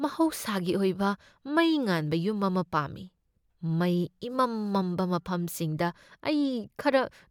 ꯃꯍꯧꯁꯥꯒꯤ ꯑꯣꯏꯕ ꯃꯩ ꯉꯥꯟꯕ ꯌꯨꯝ ꯑꯃ ꯄꯥꯝꯃꯤ, ꯃꯩ ꯏꯃꯝ ꯃꯝꯕ ꯃꯐꯝꯁꯤꯡꯗ ꯑꯩ ꯈꯔ